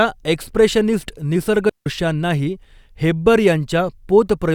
expressionist निसर्गदृश्यांनाही हेब्बर यांच्या पोत